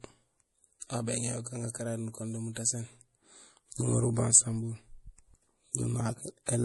aw béŋa yo ukaan gakarari nukando mutaséén nuŋa ubang sambun nunaak yo